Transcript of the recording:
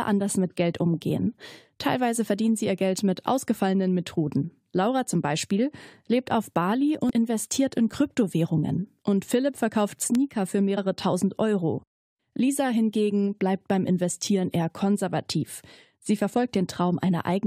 anders mit Geld umgehen. Teilweise verdienen sie ihr Geld mit ausgefallenen Methoden. Laura zum Beispiel lebt auf Bali und investiert in Kryptowährungen. Und Philipp verkauft Sneaker für mehrere tausend Euro. Lisa hingegen bleibt beim Investieren eher konservativ. Sie verfolgt den Traum einer eigenen